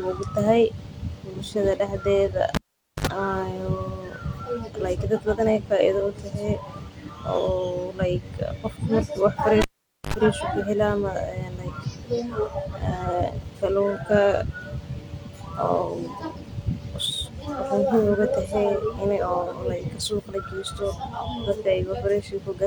ugu tahay bulshada dexdeeda sababta aad ujeceshahay ama unecbahay howshan geedaha la abuurayo si waay ku saliidaha kuleelkooda